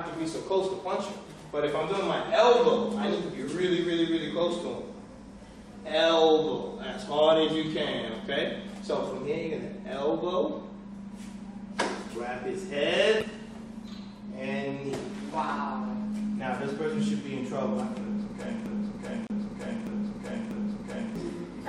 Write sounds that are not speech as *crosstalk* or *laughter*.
have to be so close to punch him. But if I'm doing my elbow, I need to be really, really, really close to him. Elbow, as hard as you can, okay? So from here, you're gonna elbow, grab his head, and knee. Wow. Now this person should be in trouble. *laughs*